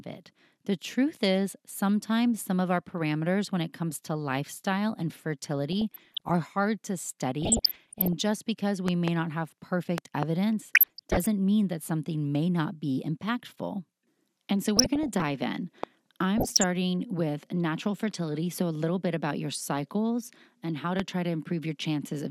it. The truth is, sometimes some of our parameters when it comes to lifestyle and fertility are hard to study, and just because we may not have perfect evidence doesn't mean that something may not be impactful. And so we're going to dive in. I'm starting with natural fertility, so a little bit about your cycles and how to try to improve your chances of